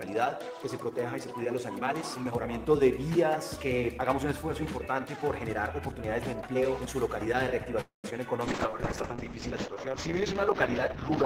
localidad, que se proteja y se cuide a los animales, el mejoramiento de vías, que hagamos un esfuerzo importante por generar oportunidades de empleo en su localidad, de reactivación económica ahora que está tan difícil la situación. Si vives en una localidad rural